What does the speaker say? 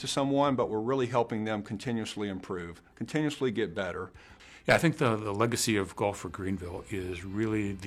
to someone, but we're really helping them continuously improve, continuously get better. Yeah, I think the, the legacy of Golf for Greenville is really